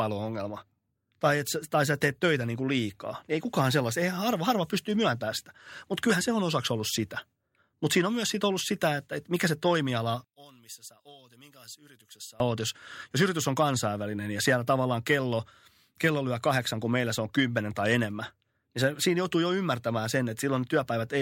soppailuongelma. Tai, et, tai sä teet töitä niin kuin liikaa. Ei kukaan sellaista, ei harva, harva pystyy myöntämään sitä. Mutta kyllähän se on osaksi ollut sitä. Mutta siinä on myös sit ollut sitä, että, että mikä se toimiala on, missä sä oot ja minkälaisessa yrityksessä sä oot. Jos, jos yritys on kansainvälinen ja siellä tavallaan kello, kello lyö kahdeksan, kun meillä se on kymmenen tai enemmän – niin se, siinä joutuu jo ymmärtämään sen, että silloin työpäivät ei